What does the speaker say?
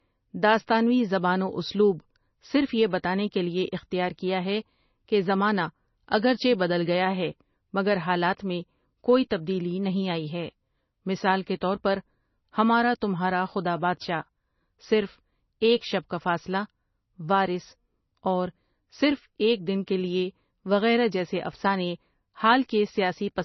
داستانوی زبان و اسلوب صرف یہ بتانے کے لیے اختیار کیا ہے کہ زمانہ اگرچہ بدل گیا ہے مگر حالات میں کوئی تبدیلی نہیں آئی ہے مثال کے طور پر ہمارا تمہارا خدا بادشاہ ، صرف ایک شب کا فاصلہ ، وارث ، اور صرف ایک دن کے لیے وغیرہ جیسے افسانے حال کے سیاسی پس